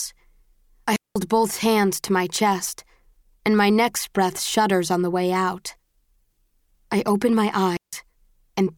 I hold both hands to my chest, and my next breath shudders on the way out. I open my eyes and